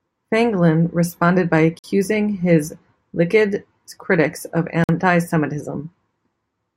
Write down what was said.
Feiglin responded by accusing his Likud critics of "anti-Semitism".